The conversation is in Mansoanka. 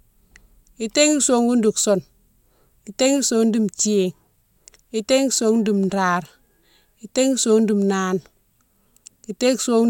Itaghi sogoune di soune, itaghi sogoune di thine, itaghi sogoune di rare, itaghi sogoune di nane, itaghi sogoune